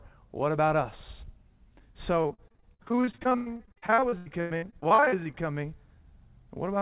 what about us? So, who is coming? How is he coming? Why is he coming? what about